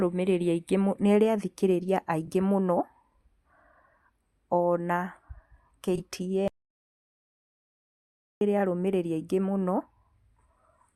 arũmĩrĩri aingĩ, nĩrĩ athikĩrĩria aingĩ mũno, ona Ktn nĩrĩ arũmĩrĩri aingĩ mũno,